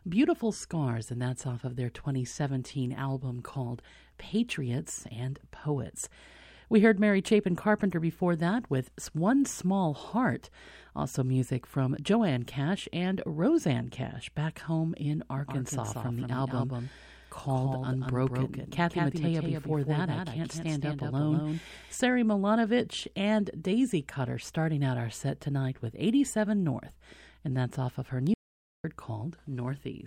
Beautiful Scars, and that's off of their 2017 album called Patriots and Poets. We heard Mary Chapin Carpenter before that with One Small Heart, also music from Joanne Cash and Rosanne Cash back home in Arkansas from the album called Unbroken. Kathy Mattea. before that, I Can't Stand Up Alone. Sara Milonovich and Daisycutter starting out our set tonight with 87 North and that's off of her newest record called Northeast.